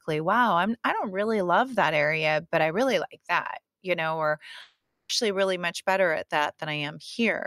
wow i'm i don't really love that area but i really like that you know, or actually really much better at that than I am here.